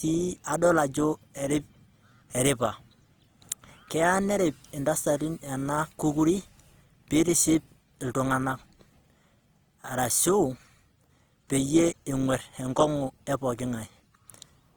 adol ajo eripa keya nerip intasati ena kukuri pee eitiship iltunganak arashu peyie enkuer enkongu eboo epooki ngae.